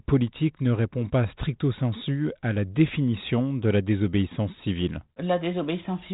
politique ne répond pas stricto sensu à la définition de la désobéissance civile. La désobéissance